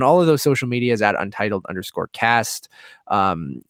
all of those social medias at untitled underscore cast. Um,